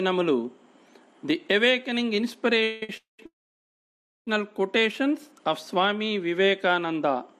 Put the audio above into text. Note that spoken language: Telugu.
వచనములు the awakening inspirational quotations of Swami Vivekananda